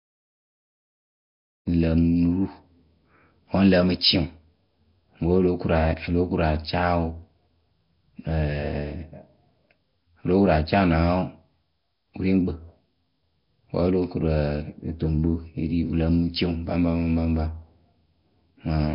Wǝ ŋkpe wɔɔ, wǝ ri rǝ keeriwǝ rɛ wǝ lǝǝmɩ nuru wǝ́ ŋ lǝǝmɨ tɩŋ We o lóo koru a caa wǝ, o lóo koru a caa nǝ wǝrieŋkpǝ wǝ́ o lóo koru otoŋ kpǝ e ri, wǝ lǝǝmɨ tɩŋ baŋpa baŋpa mǝŋ